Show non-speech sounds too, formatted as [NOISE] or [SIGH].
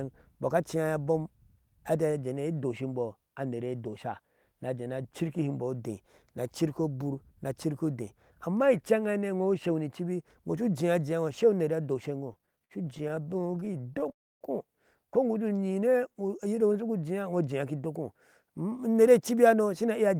[NOISE] bɔka cie abom ata jene doshinbɔ anere dosha na jera kirkinbɔ udeh na kirki bur na kiiku deh, ama cen hane wo shewoni cibi wosu jea jeawo shei no nera doshewo sujea ubinewo ki dkkinwo ko wuju yi ne [HESITATION] yirowo sugo jea wo jea kidokkiwo [HESITATION] unere cibi hano shina iya